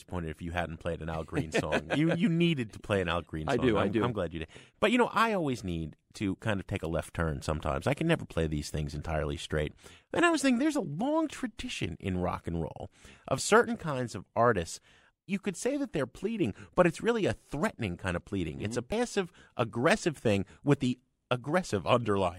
disappointed if you hadn't played an Al Green song. you you needed to play an Al Green song. I do, I'm, I do. I'm glad you did. But you know, I always need to kind of take a left turn sometimes. I can never play these things entirely straight. And I was thinking there's a long tradition in rock and roll of certain kinds of artists you could say that they're pleading, but it's really a threatening kind of pleading. Mm-hmm. It's a passive aggressive thing with the aggressive underlined.